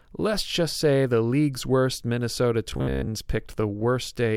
Let's just say the league's worst Minnesota Twins picked the worst day